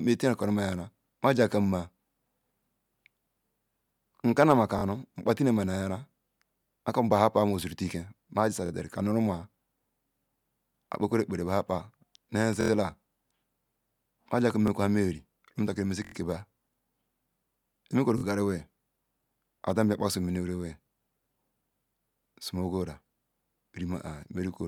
maji akam mel nkapatin ya lam ya nu ayanran my ka ba haper my ozuru turikem nu enhen zila my jika messi han mel yari rumu takiri messi ke bu mel mekwuru garri wil adam bia kpa kusinum nuni wiri simo kwurol ri ma an